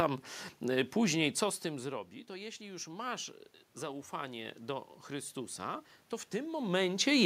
tam y, później co z tym zrobi, to jeśli już masz y, zaufanie do Chrystusa, to w tym momencie